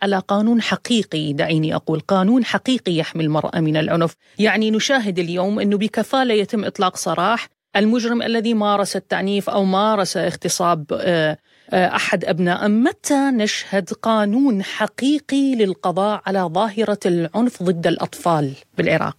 على قانون حقيقي دعيني أقول قانون حقيقي يحمي المرأة من العنف يعني نشاهد اليوم أنه بكفالة يتم إطلاق سراح المجرم الذي مارس التعنيف أو مارس اغتصاب آه، آه، أحد أبناء متى نشهد قانون حقيقي للقضاء على ظاهرة العنف ضد الأطفال بالعراق؟